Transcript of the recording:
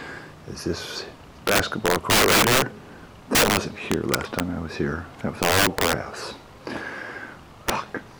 is this basketball court right here. That wasn't here last time I was here. That was all grass. Fuck.